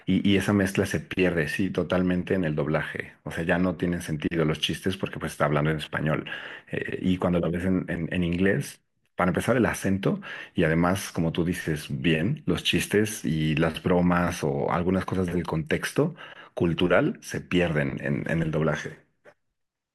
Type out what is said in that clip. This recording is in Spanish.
y, y esa mezcla se pierde, sí, totalmente en el doblaje. O sea, ya no tienen sentido los chistes porque pues está hablando en español. Eh, y cuando lo ves en, en en inglés, para empezar el acento y además, como tú dices, bien, los chistes y las bromas o algunas cosas del contexto cultural se pierden en, en el doblaje.